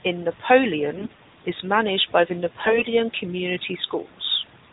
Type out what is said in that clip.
in Napoleon is managed by the Napoleon Community Schools.